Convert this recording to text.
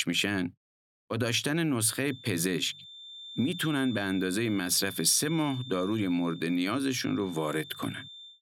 میشن با داشتن نسخه پزشک میتونن به اندازه مصرف سه ماه داروی مورد نیازشون رو وارد کنن.